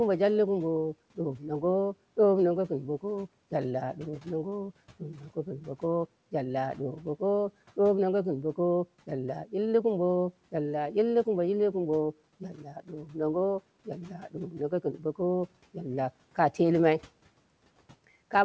kumbo jalla kumbo ɗoɓi mongo ɗoɓi nongo gɨn boko jalla ɗobɨ mongo jaka ɗoɓɨ mongo ɣin boko jalla ɗoɓɨ nongo jalla ɗoɓɨ nongo gɨn boko jalla, yilli kumbo yilli kumbo yilli kumbo jaka yilli kumbo yilli kumbo yilli kumbo jalla ɗoɓɨ nongo gɨn boko. ka teghlɨmai ka